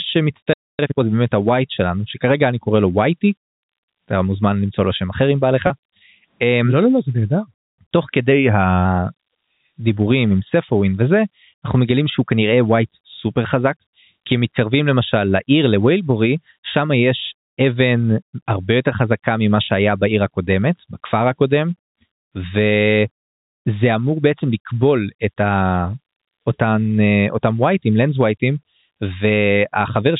שמצטרפת פה זה באמת הווייט שלנו, שכרגע אני קורא לו וייטי, אתה מוזמן למצוא לו שם אחר אם בא לך. אמ, לא, לא, לא, זה נהדר. תוך כדי הדיבורים עם ספרווין וזה, אנחנו מגלים שהוא כנראה ווייט סופר חזק, כי הם מתקרבים למשל לעיר, לווילבורי, שם יש אבן הרבה יותר חזקה ממה שהיה בעיר הקודמת, בכפר הקודם, ו... זה אמור בעצם לקבול את ה, אותן, אה, אותם וייטים לנס וייטים והחבר